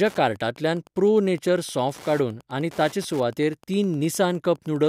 कार्टांतल्यान pro nature सौंफ काडून आनी ताचे सुवातेर तीन निसान कप नूडल्स